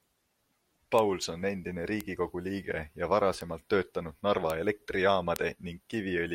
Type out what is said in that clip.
Pauls on endine Riigikogu liige ja varasemalt töötanud Narva Elektrijaamade ning Kiviõli